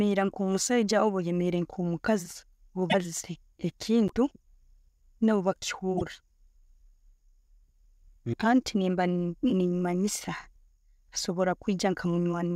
yemera nko musaijja orba yemera nkomukazi obalize ekintu nabo bakihure. Hanu nemba nemanyisa, osobora kwijja nka mujwani